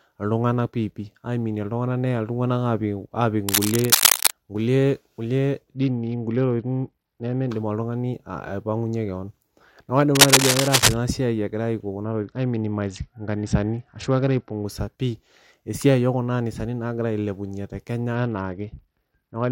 iltunganak piipi , aiminie iltunganak , neya iltunganak apik inkulie , nkulie , nkulie dinii, nkulie tokitin nemindim oltungani aipangunyie kewon , niaku kaidim nanu atejo kidim ataas enatoki egirae aiminimise nkanisani ashu kegirae aipungusa pi esiai okuna anisani nagirae ailepunyie tekenya anaake niau